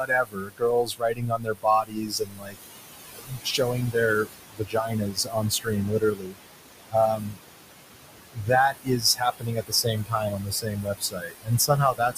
whatever, girls writing on their bodies and like showing their vaginas on stream, literally. Um, that is happening at the same time on the same website, and somehow that's